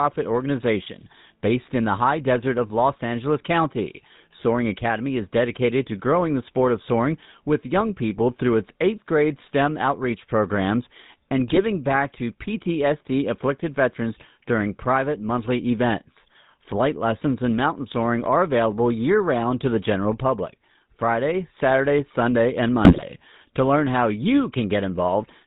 organization based in the high desert of Los Angeles County. Soaring Academy is dedicated to growing the sport of soaring with young people through its eighth grade STEM outreach programs and giving back to PTSD afflicted veterans during private monthly events. Flight lessons and mountain soaring are available year round to the general public. Friday, Saturday, Sunday, and Monday. To learn how you can get involved,